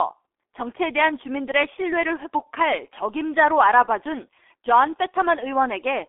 정치에 대한 주민들의 신뢰를 회복할 적임자로 알아봐준 존 페터먼 의원에게